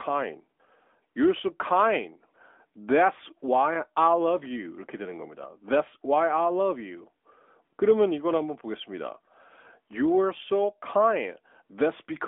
kind. You're so kind. That's why I love you. 이렇게 되는 겁니다. That's why I love you. 그러면 이걸 한번 보겠습니다. You are so kind. That's because